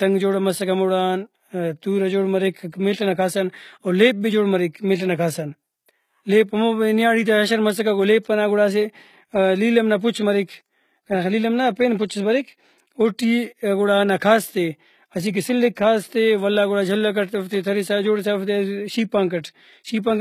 تنگ جوڑ مسکہ ہموڑان تورہ جوڑ مریکک میل ئنا کھاس آن او لیپ بھی جوڑ مریک میل ئنا کھاس آن۔ لیپ ہمو نیاڑی تا اشر مسکہ گڑا لیپ ئنا گڑا اسہ لیلم نا پُچ مریک کنا خیال لیلم نا آہا پین پُچ ئس بریک اوٹی گڑا ہندا کھاس تے اسیکہ سلک کھاس تے ولا گڑا جھلک اٹ اوفتے درسا جوڑسا اوفتے شیپانک اٹ شیپانک